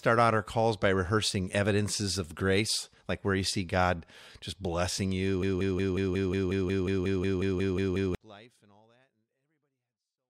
start out our calls by rehearsing evidences of grace like where you see God just blessing you life and all that. And everybody had so